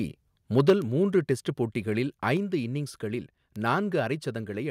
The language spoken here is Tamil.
முதல் மூன்று டெஸ்ட் போட்டிகளில் ஐந்து இன்னிங்ஸ்களில் நான்கு அரைசதங்களை